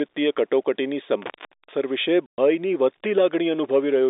રાજવિત્તીય કટોકટીની સંભવિત અસર વિશે ભયની વધતી લાગણી અનુભવી રહ્યો